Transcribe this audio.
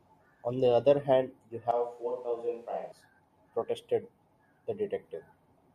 "On the other hand you have four thousand francs," protested the detective.